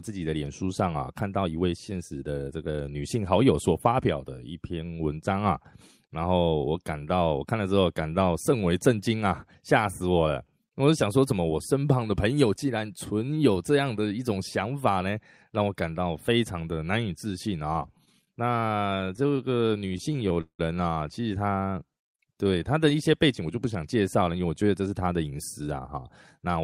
自己的脸书上啊，看到一位现实的这个女性好友所发表的一篇文章啊，然后我感到我看了之后感到甚为震惊啊，吓死我了！我是想说，怎么我身旁的朋友竟然存有这样的一种想法呢？让我感到非常的难以置信啊。那这个女性友人啊，其实她对她的一些背景我就不想介绍了，因为我觉得这是她的隐私啊，哈。那